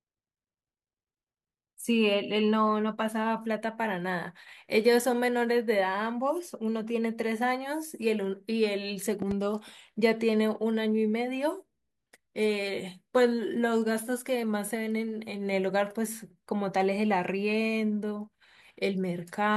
Sí, él, él no, no pasaba plata para nada. Ellos son menores de edad ambos, uno tiene tres años y el, un- y el segundo ya tiene un año y medio. Eh, pues los gastos que más se ven en, en el hogar, pues como tal es el arriendo, el mercado.